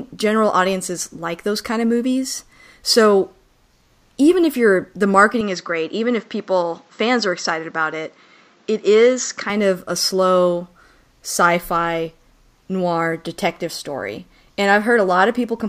general audiences like those kind of movies. So even if you're the marketing is great, even if people fans are excited about it, it is kind of a slow sci-fi noir detective story. And I've heard a lot of people